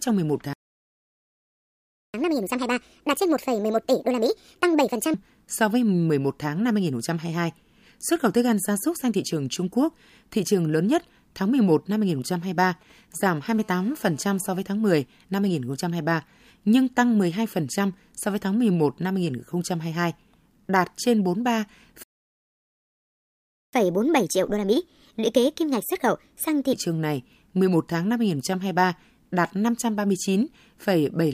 trong 11 tháng năm 2023 đạt trên 1,11 tỷ đô la Mỹ, tăng 7% so với 11 tháng năm 2022. Xuất khẩu thức ăn gia súc sang thị trường Trung Quốc, thị trường lớn nhất tháng 11 năm 2023, giảm 28% so với tháng 10 năm 2023, nhưng tăng 12% so với tháng 11 năm 2022, đạt trên 43,47 triệu đô la Mỹ. Lũy kế kim ngạch xuất khẩu sang thị trường này 11 tháng năm 2023 đạt 539,75